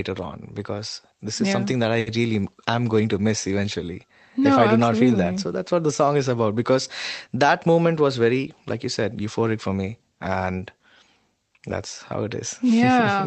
later on because this is yeah. something that i really am going to miss eventually no, if I do absolutely. not feel that. So that's what the song is about because that moment was very, like you said, euphoric for me. And that's how it is. Yeah.